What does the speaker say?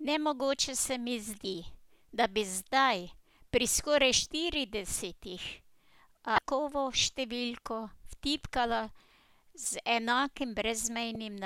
Nemogoče se mi zdi, da bi zdaj, pri skoraj štiridesetih, Arikovo številko vtipkala z enakim brezmejnim